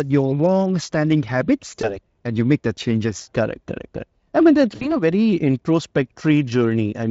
your long-standing habits. Correct. And you make the changes. Correct. Correct. Correct. I mean, that's a very introspectory journey. I